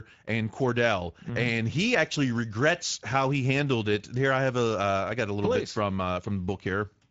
and Kordell. Mm-hmm. And he actually regrets how he handled it. Here I have a uh, I got a little Please. bit from uh, from the book here.